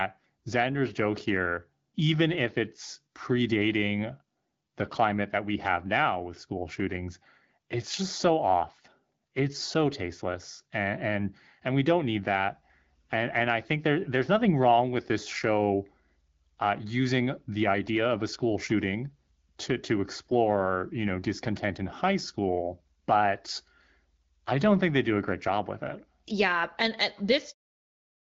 that Xander's joke here, even if it's predating the climate that we have now with school shootings, it's just so off. It's so tasteless, and and, and we don't need that. And and I think there there's nothing wrong with this show uh, using the idea of a school shooting to to explore you know discontent in high school, but I don't think they do a great job with it. Yeah, and at this joke, I just